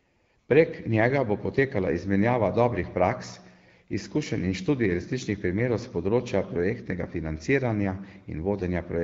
Prek njega bo potekala izmenjava dobrih praks, izkušenj in študij resničnih primerov s področja projektnega financiranja in vodenja